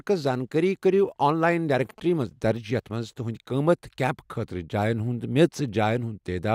زانٛکٲری کٔرِو online directory منٛز درٕج ، یَتھ منٛز تُہٕنٛدۍ قۭمَت، کیمپ خٲطرٕ جایَن ہُنٛد میٖژ، جایَن ہٗند تعداد،